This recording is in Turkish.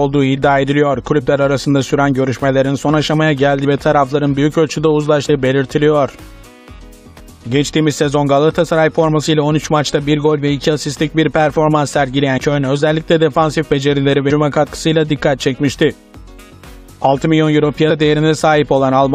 olduğu iddia ediliyor. Kulüpler arasında süren görüşmelerin son aşamaya geldiği ve tarafların büyük ölçüde uzlaştığı belirtiliyor. Geçtiğimiz sezon Galatasaray formasıyla 13 maçta 1 gol ve 2 asistlik bir performans sergileyen Köln özellikle defansif becerileri ve hücuma katkısıyla dikkat çekmişti. 6 milyon euro piyasa değerine sahip olan Alman